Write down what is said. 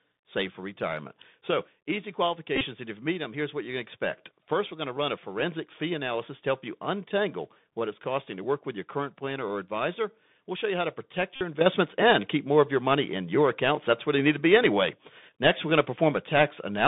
saved for retirement. So, easy qualifications, and if you meet them, here's what you can expect. First, we're going to run a forensic fee analysis to help you untangle what it's costing to work with your current planner or advisor. We'll show you how to protect your investments and keep more of your money in your accounts. That's where they need to be anyway. Next, we're going to perform a tax